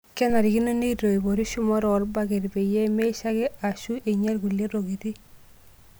Kenarikino neitoipori shumata orbaket peyie meshaiki eshuu enyial kulie tokiti.